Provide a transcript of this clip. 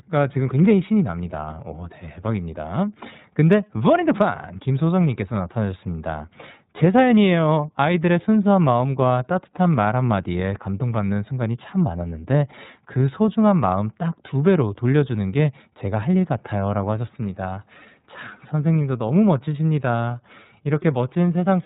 지금 굉장히 신이 납니다. 오 대박입니다. 근데 버닝드판 김소정님께서 나타나셨습니다. 제 사연이에요. 아이들의 순수한 마음과 따뜻한 말 한마디에 감동받는 순간이 참 많았는데 그 소중한 마음 딱 두 배로 돌려주는 게 제가 할 일 같아요. 라고 하셨습니다. 참, 선생님도 너무 멋지십니다. 이렇게 멋진 세상